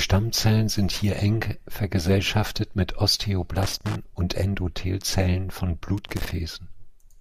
Stammzellen sind hier eng vergesellschaftet mit Osteoblasten und Endothel-Zellen von Blutgefäßen.